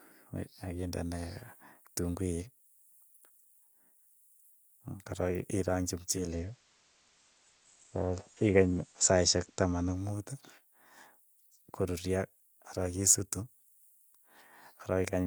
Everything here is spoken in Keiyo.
ak indene kitunguik, korook irongchi mchelek. korok ikany saishek taman ak muut, koruryo, korook isutu, korook ikany